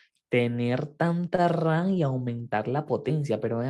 tener tanta RAM y aumentar la potencia, pero ven